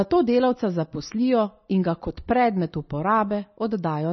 Nato delavca zaposlijo in ga kot predmet uporabe oddajo